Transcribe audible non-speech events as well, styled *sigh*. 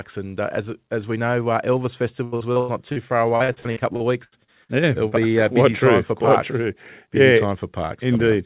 and uh, as as we know, uh, Elvis Festival as well is not too far away. It's only a couple of weeks. Yeah, it'll be uh, *laughs* a busy true, time for Parkes. True. Busy yeah, time for Parkes. Indeed.